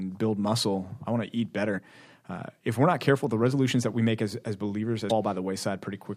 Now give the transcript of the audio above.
build muscle, I want to eat better. Uh, if we're not careful, the resolutions that we make as, as believers, as fall by the wayside pretty